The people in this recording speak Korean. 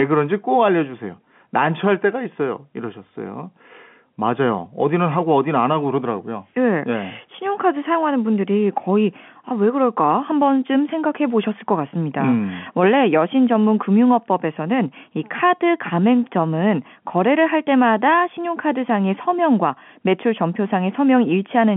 그런지 꼭 알려주세요. 난처할 때가 있어요. 이러셨어요. 맞아요. 어디는 하고 어디는 안 하고 그러더라고요. 네. 네. 신용카드 사용하는 분들이 거의 아, 왜 그럴까? 한 번쯤 생각해 보셨을 것 같습니다. 음. 원래 여신 전문 금융업법에서는 이 카드 가맹점은 거래를 할 때마다 신용카드상의 서명과 매출 전표상의 서명이 일치하는지를